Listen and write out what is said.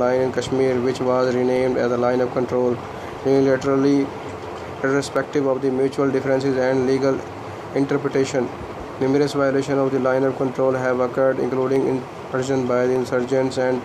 line in Kashmir, which was renamed as the line of control. Unilaterally, irrespective of the mutual differences and legal interpretation. Numerous violations of the line of control have occurred, including incursion by the insurgents and